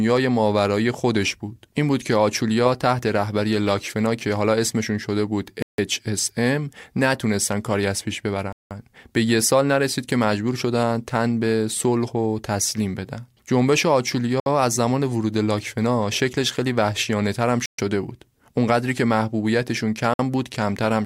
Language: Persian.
دنیای ماورای خودش بود این بود که آچولیا تحت رهبری لاکفنا که حالا اسمشون شده بود HSM نتونستن کاری از پیش ببرن به یه سال نرسید که مجبور شدن تن به صلح و تسلیم بدن جنبش آچولیا از زمان ورود لاکفنا شکلش خیلی وحشیانه هم شده بود اونقدری که محبوبیتشون کم بود کمتر هم